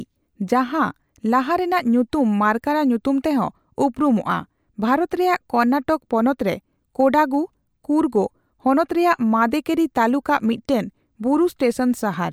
ᱡᱟᱦᱟᱸ ᱞᱟᱦᱟᱨᱮᱱᱟᱜ ᱧᱩᱛᱩᱢ ᱢᱟᱨᱠᱟᱨᱟ ᱧᱩᱛᱩᱢᱛᱮᱦᱚᱸ ᱩᱯᱨᱩᱢᱚᱜᱼᱟ, ᱵᱷᱟᱨᱚᱛ ᱨᱮᱭᱟᱜ ᱠᱚᱨᱱᱟᱴᱚᱠ ᱯᱚᱱᱚᱛᱨᱮ ᱠᱳᱰᱟᱜᱩ(ᱠᱩᱨᱜᱚ) ᱦᱚᱱᱚᱛ ᱨᱮᱭᱟᱜ ᱢᱟᱫᱤᱠᱮᱨᱤ ᱛᱟᱞᱩᱠᱟᱜ ᱢᱤᱫᱴᱮᱱ ᱵᱩᱨᱩ ᱥᱴᱮᱥᱚᱱ ᱥᱟᱦᱟᱨ